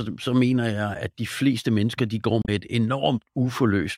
så, så mener jeg, at de fleste mennesker, de går med et enormt uforløst